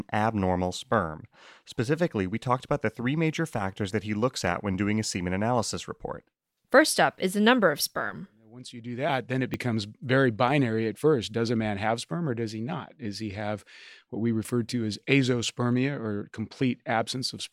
abnormal sperm. Specifically, we talked about the three major factors that he looks at when doing a semen analysis report. First up is the number of sperm. Once you do that, then it becomes very binary at first. Does a man have sperm or does he not? Does he have what we refer to as azospermia or complete absence of